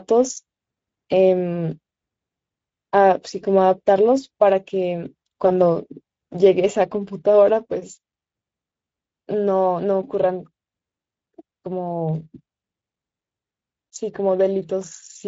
datos, em, a- sí, como adaptarlos para que cuando llegue esa computadora, pues no, no ocurran como Sí, como delitos